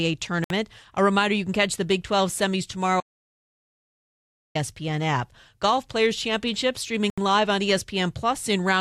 tournament. A reminder you can catch the Big 12 semis tomorrow ESPN app. Golf Players Championship streaming live on ESPN Plus in round